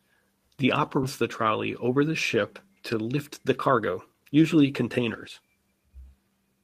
The operator runs the trolley over the ship to lift the cargo, usually containers.